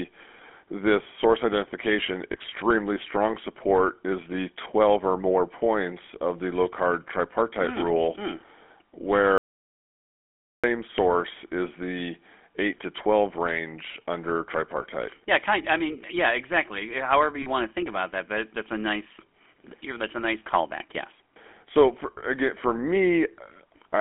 this source identification, extremely strong support is the 12 or more points of the Locard tripartite mm, rule, mm. where same source is the 8 to 12 range under tripartite. Yeah, kind I mean, yeah, exactly. However you want to think about that, that that's a nice that's a nice callback, yes. So for, again for me I,